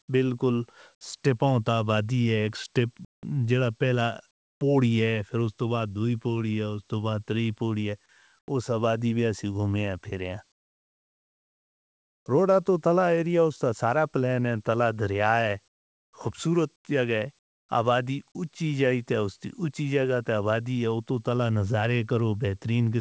بلکل سٹیپاں تاں وادی ہے، جڑا پہلا پودی ہے، پھر اس تو بعد دوئی پودی ہے، اس تو بعد تری پودی ہے، وہ سہا دی بھی اسی گھومیا پھریاں۔ روڈا توں تلا ایریا اس تاں سارا پلان ہے، تلا دریا ہے، خوبصورت جگہ ہے، آبادی اچھی جائی تے اس دی اچھی جگہ تے آبادی ہے، اوہ توں تلا نظارے کرو بہترین